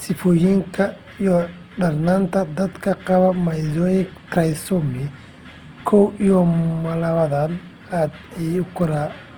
Sifooyinka iyo darnaanta dadka qaba mosaic trisomy kow iyo mlawatan aad ayey u kala